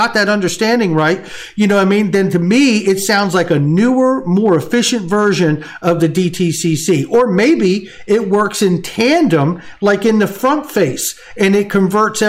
got that understanding right, you know what I mean? Then to me, it sounds like a newer, more efficient version of the DTCC. Or maybe it works in tandem, like in the front face, and it converts